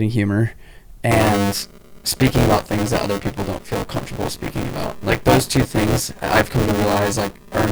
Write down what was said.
humor and speaking about things that other people don't feel comfortable speaking about. Like those two things I've come to realize like earn